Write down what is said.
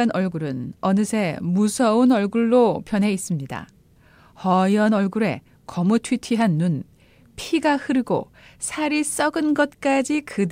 얼굴은 어느새 무서운 얼굴로 변해 있습니다. 허연 얼굴에 거무튀튀한 눈, 피가 흐르고 살이 썩은 것까지 그대로